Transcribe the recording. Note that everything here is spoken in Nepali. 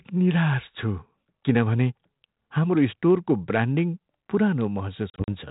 निराश छु किनभने हाम्रो स्टोरको ब्रान्डिङ पुरानो महसुस हुन्छ।